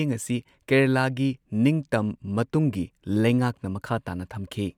ꯑꯁꯤ ꯀꯦꯔꯂꯥꯒꯤ ꯅꯤꯡꯇꯝ ꯃꯇꯨꯡꯒꯤ ꯂꯩꯉꯥꯛꯅ ꯃꯈꯥ ꯇꯥꯅ ꯊꯝꯈꯤ꯫